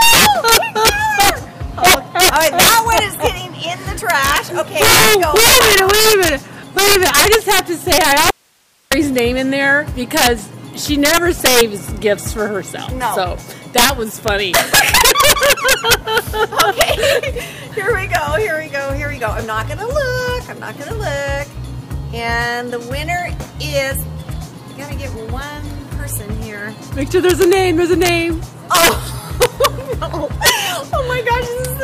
I just have to say, I Jeri's name in there because she never saves gifts for herself. No. So that was funny. okay, here we go, here we go, here we go. I'm not gonna look, I'm not gonna look. And the winner is, I gotta get one person here. Make sure there's a name, there's a name. Oh, no. Oh my gosh, this